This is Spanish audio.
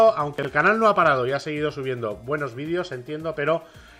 aunque el canal no ha parado y ha seguido subiendo buenos vídeos, entiendo, pero